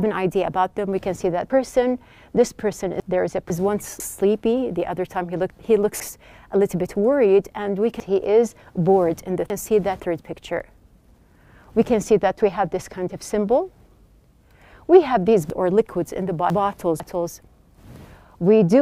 an idea about them, we can see that there is a person. This person is once he looks sleepy, the other time he looks a little bit worried, and we can see that he is bored in the third picture. We can see that we have this kind of symbol. We have these bottles or liquids in the bottles. We do